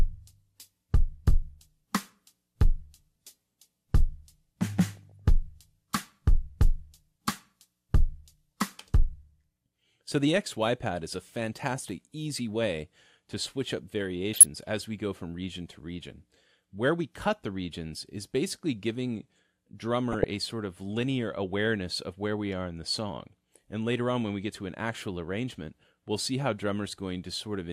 So the XY pad is a fantastic, easy way to switch up variations as we go from region to region. Where we cut the regions is basically giving drummer a sort of linear awareness of where we are in the song. And later on, when we get to an actual arrangement, we'll see how drummer's going to sort of